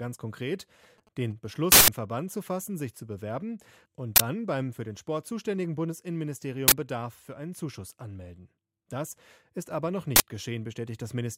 ganz konkret, den Beschluss im Verband zu fassen, sich zu bewerben und dann beim für den Sport zuständigen Bundesinnenministerium Bedarf für einen Zuschuss anmelden. Das ist aber noch nicht geschehen, bestätigt das